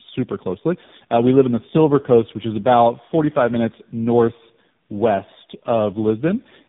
super closely, uh, we live in the Silver Coast, which is about 45 minutes northwest of Lisbon.